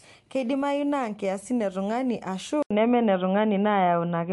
Keidimayu naa nkiasin e tungani aashu neme netungani naayau ina